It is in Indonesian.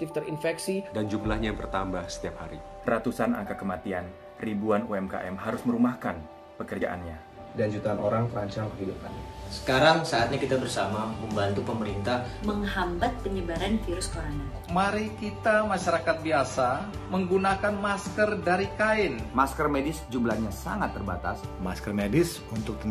terinfeksi. Dan jumlahnya bertambah setiap hari. Ratusan angka kematian, ribuan UMKM harus merumahkan pekerjaannya dan jutaan orang terancam kehidupannya. Sekarang saatnya kita bersama membantu pemerintah menghambat penyebaran virus corona. Mari kita masyarakat biasa menggunakan masker dari kain. Masker medis jumlahnya sangat terbatas. Masker medis untuk